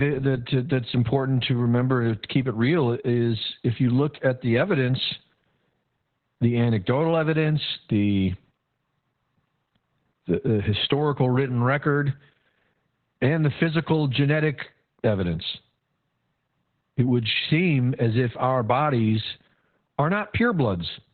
that, that, that's important to remember to keep it real is if you look at the evidence, the anecdotal evidence, the the, the historical written record, and the physical genetic evidence, it would seem as if our bodies are not purebloods.